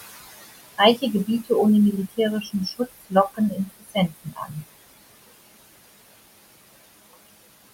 Reiche Gebiete ohne militärischen Schutz locken Interessenten an.